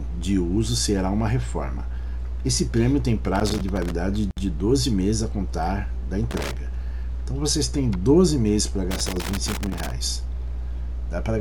de uso será uma reforma. Esse prêmio tem prazo de validade de 12 meses a contar da entrega. Então vocês têm 12 meses para gastar os 25 mil reais. Dá para